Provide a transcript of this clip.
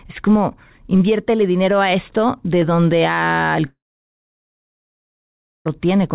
es como inviértele dinero a esto de donde al lo tiene